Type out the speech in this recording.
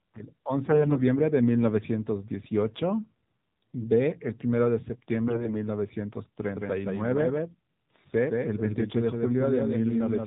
El 11 de noviembre de 1918. B. El primero de septiembre de 1939. C. El 28 de julio de